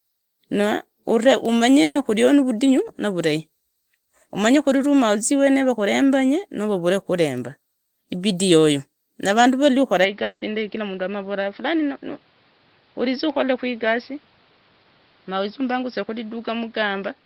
na umanye khurio ni vundinyi ni vurahi. Umanye khuri mu uzii weneyo va khurembunye ama vavure khuremba i bidi yoyo na vandi valli ukhora igasi indai vama vavora fulani uriza ukholekhu igasi ma uize umbugwire khu viduka mugomba